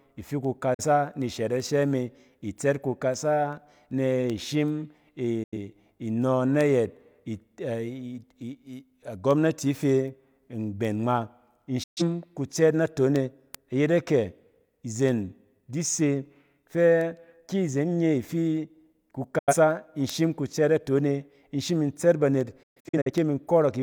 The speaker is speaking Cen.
fi ku kasa in nshereshe me itsat kukasa inɔ ne yet agomnati afi mben ngma, in shim kucɛɛt naton e nyet akya izen di se fi ki izen nye ifi kukasa in shim kucɛɛt naton e, in shim in tsɛt banet fi in da kɔrɔk